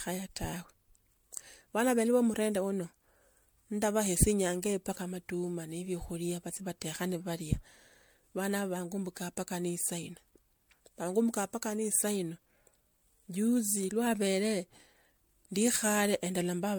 shikhaya tawe vana vene vo murenda uno lundavelesia inyanga eyo baka matuma nenyakhulia nivatsiya nivatekha nivalia vanaro vangumbuka mbakq ne sayino juzi lwavele ndikhale endola mbovo